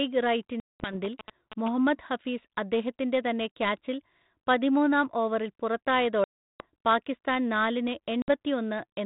Craig റൈറ്റിന്റെ പന്തിൽ മുഹമ്മദ് ഹഫീസ് അദ്ധേഹത്തിന്റെ തന്നെ ക്യാച്ചില്‍ പതിമൂന്നാം ഓവറില്‍ പുറത്തായതോടെ പാകിസ്താന്‍ നാലിന് എൺപതിഒന്ന്‌